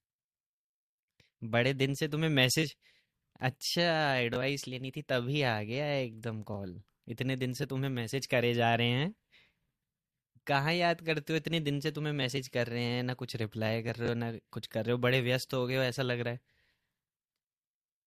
बड़े दिन से तुम्हें मैसेज अच्छा एडवाइस लेनी थी तभी आ गया एकदम कॉल इतने दिन से तुम्हें मैसेज करे जा रहे हैं कहाँ याद करते हो इतने दिन से तुम्हें मैसेज कर रहे हैं ना कुछ रिप्लाई कर रहे हो ना कुछ कर रहे हो बड़े व्यस्त हो गए हो ऐसा लग रहा है